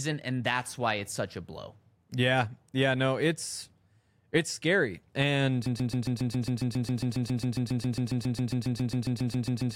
and that's why it's such a blow. Yeah. Yeah, no, it's it's scary and